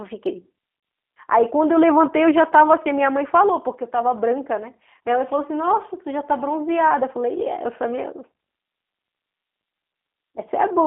eu fiquei. Aí quando eu levantei eu já tava assim, minha mãe falou, porque eu tava branca, né? Minha mãe falou assim, nossa, tu já tá bronzeada. Eu falei, é, essa minha... esse é bom,